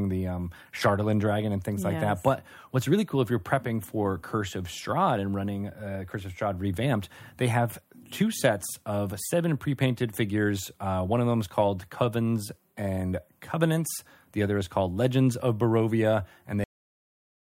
the um, dragon and things like that. But what's really cool if you're prepping for Curse of Strahd and running uh, Curse of Strahd revamped, they have two sets of seven pre painted figures. Uh, one of them is called Covens and Covenants. The other is called Legends of Barovia, and they